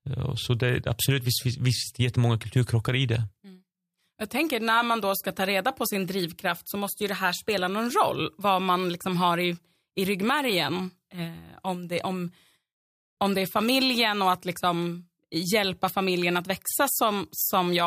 Så det, absolut, visst, finns visst jättemånga kulturkrockar i det. Mm. Jag tänker när man då ska ta reda på sin drivkraft så måste ju det här spela någon roll, vad man liksom har i, i ryggmärgen. Eh, om, det, om, om det är familjen och att liksom hjälpa familjen att växa som, som jag